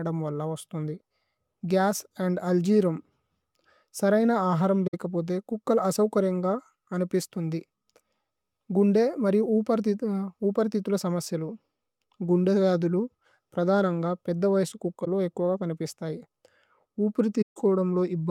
തേനദമ് വല്ല വസ്തുന്ധി। Gas and അല്ജീരമ് സരയന ആഹരമ് ദേകപോദേ। കുക്കല് അസവുകരേന്ഗ അനപിസ്തുന്ധി ഗുന്ദേ മരി। ഉപര്ഥിഥുല സമസയലു ഗുന്ദേ വാദുലു പ്രദലന്ഗ। പേദ്ദ വൈസു കുക്കലു ഏക്കോഗ കനിപിസ്തയി ഊപിരി। ഥീസുകോദമലോ